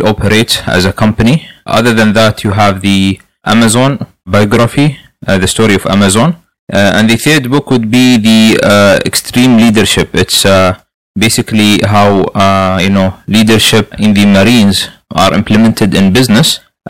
operates as a company. Other than that, you have the Amazon biography, uh, the story of Amazon, uh, and the third book would be the uh, Extreme Leadership. It's basically how you know leadership in the Marines are implemented in business